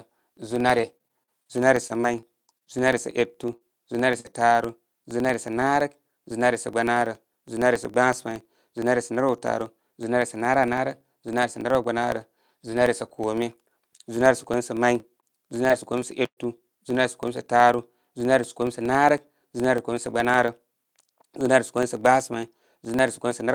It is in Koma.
zūū nare. Zūū nare sa may, zūū nare sa etu, zūū nare sa taaru, zūū nare sa naarturnk, zūū nare sa gbanaarə, zūū nare sa gbasamay, zūū nare naraw taaru, zūū nare sa naraw naarək, zūū nare sa naraw gbanaarə, zūū nare sa kome. Zūū naresa kome sa may, zūū nare sa kome sa etu, zūū sa komesa taaru, zūū nare sa kome sa naarək, zūū nare sa koma sa gbamanrə, zūū nare sa kome sa gbasa may, zuarūnare sa konu sa